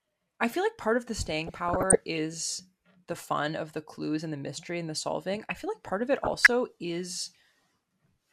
I feel like part of the staying power is the fun of the clues and the mystery and the solving. I feel like part of it also is